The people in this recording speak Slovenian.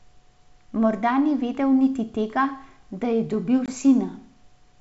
Morda ni vedel niti tega, da je dobil sina.